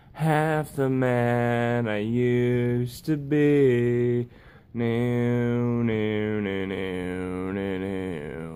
Half the man I used to be. Now.